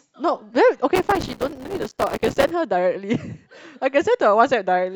no because okay fine she don't let's me to stop I can send her directly I can send to her WhatsApp directly